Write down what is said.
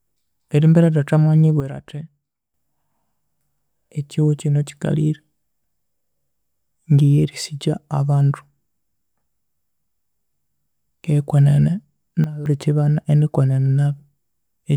Erimbere thatha mwanyibwira athi nghe erisikya abandu, keghe nbirikibana inikwenene nabi